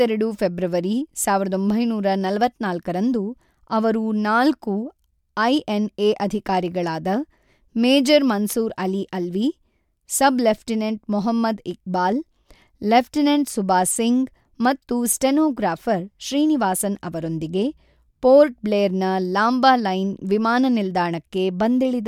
February ಸಾವಿರದ ಒಂಬೈನೂರ ನಲವತ್ತ್ನಾಲ್ಕು ರಂದು ಅವರು ನಾಲ್ಕು ಐಎನ್ಎ ಅಧಿಕಾರಿಗಳಾದ major Mansoor Ali Alvi, sub lieutenant Mohammad Iqbal, lieutenant Suba Singh ಮತ್ತು ಸ್ಟೆನೊಗ್ರಾಫರ್ ಶ್ರೀನಿವಾಸನ್ ಅವರೊಂದಿಗೆ ಪೋರ್ಟ್ ಬ್ಲೇರ್ ನ ಲಾಂಬಲೈನ್ ವಿಮಾನ ನಿಲ್ದಾಣಕ್ಕೆ ಬಂದಿಳಿದರು.